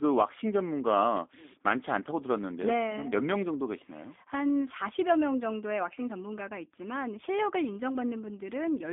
그 왁싱 전문가 많지 않다고 들었는데 네. 몇명 정도 계시나요? 한 40여 명 정도의 왁싱 전문가가 있지만 실력을 인정받는 분들은 열